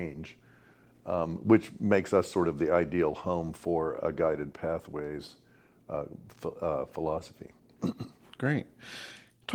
range, um, which makes us sort of the ideal home for a guided pathways uh, ph- uh, philosophy. Great.